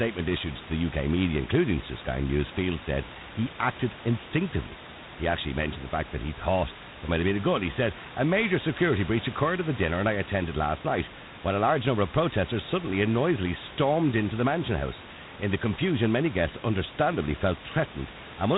statement issued to the UK media, including to Sky News, Field said he acted instinctively he actually mentioned the fact that he thought there might have been a gun. He said, A major security breach occurred at the dinner and I attended last night when a large number of protesters suddenly and noisily stormed into the Mansion House. In the confusion, many guests understandably felt threatened, and one